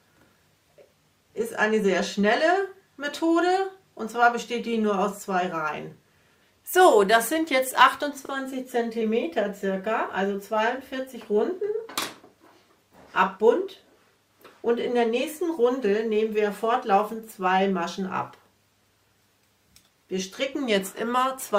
ist eine sehr schnelle Methode und zwar besteht die nur aus zwei Reihen. So, das sind jetzt 28 cm circa, also 42 Runden Abbund und in der nächsten Runde nehmen wir fortlaufend zwei Maschen ab. Wir stricken jetzt immer zwei